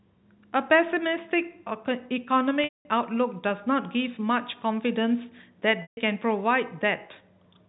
a pessimistic economic outlook does not give much confidence that can provide that